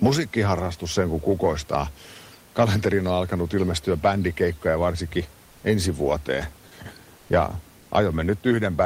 Musiikkiharrastus sen kun kukoistaa – kalenteriin on alkanut ilmestyä bändikeikkoja varsinkin ensi vuoteen. Ja aiomme nyt yhden